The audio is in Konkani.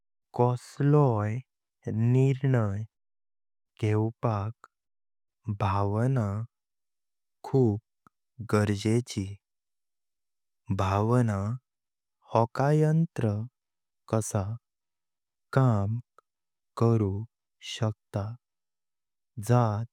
कस्लोई निर्णय घेवपाक भावना खुब गरजेची। भावना होकायंत्र कसा काम करू शकता जा